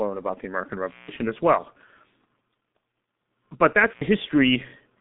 learn about the American Revolution as well. But that's history